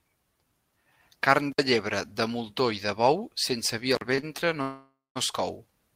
Carn de llebre, de moltó i de bou, sense vi al ventre no es cou.